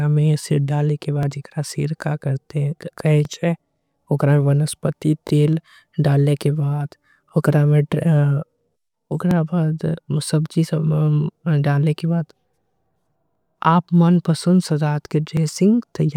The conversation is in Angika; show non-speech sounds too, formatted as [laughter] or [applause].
में। सिर्ड डाले के बाद उकरा सिर्ड का करते हैं उकरा वनस्पती तेल डाले। के बाद [hesitation] उकरा में [hesitation] सबजी डाले। के बाद आप मन पसंद सलाद के जेसिंग तयार